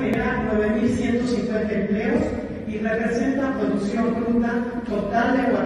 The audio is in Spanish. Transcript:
genera 9.150 empleos y representa producción bruta total